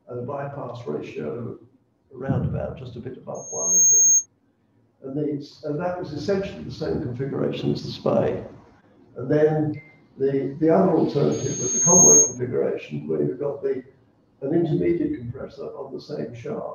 and a bypass ratio around about just a bit above one, I think. And, and that was essentially the same configuration as the Spey. And then the, the other alternative was the Conway configuration, where you've got the, an intermediate compressor on the same shaft